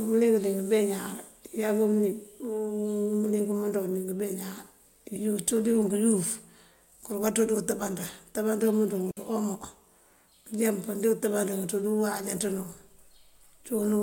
mëlik dí ngëbeeñuwar, këyoong iŋi dí mëlik mënţun dí ngëbeeñuwar, këëţúţí wun uyuf këruka dí untëbanţin. Untëbanţin umënţun këënţú umo unjá pëndíiwuntëbanţ këënţí uwanjáantin, cíwun